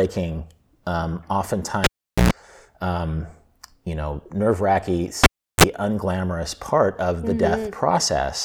heartbreaking, um, oftentimes, um, you know, nerve wracking, smelly, unglamorous part of the mm-hmm. death process.